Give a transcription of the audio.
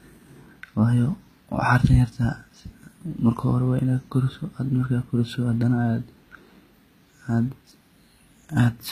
wayi waxartabyarda marki hori Ina korisoh handanah aad